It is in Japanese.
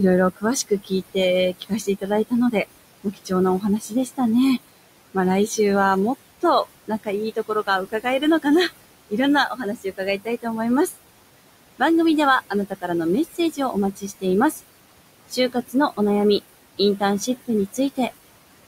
ろいろ詳しく聞いて、聞かせていただいたので、もう貴重なお話でしたね。まあ、来週はもっと仲いいところが伺えるのかないろんなお話伺いたいと思います。番組ではあなたからのメッセージをお待ちしています。就活のお悩み、インターンシップについて、